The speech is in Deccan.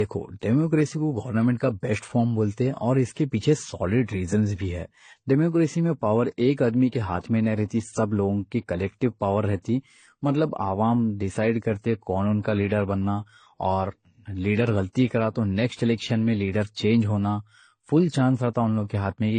دیکھو ڈیموکریسی کو گورنمنٹ کا بیسٹ فارم بولتے ہیں اور اس کے پیچھے سولیڈ ریزنز بھی ہے۔ ڈیموکریسی میں پاور ایک آدمی کے ہاتھ میں نہیں رہتی، سب لوگوں کی کلیکٹیو پاور رہتی۔ مطلب عوام ڈیسائڈ کرتے کون ان کا لیڈر بننا اور لیڈر غلطی کیا تو نیکسٹ الیکشن میں لیڈر چینج ہونا، فل چانس رہتا۔ ان لوگ کے ہاتھ میں